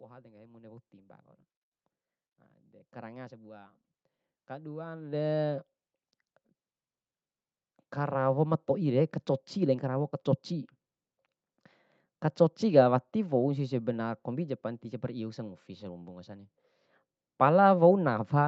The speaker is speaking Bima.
oha de bune wou timba waur na ede. Karanga sabua, kaduade karawo ma toi re, kacoci re, karawo kacoci, kacocika wati wousi sebenar, kombi japan wati japa iuku kangofi sarumbun pala wou nafa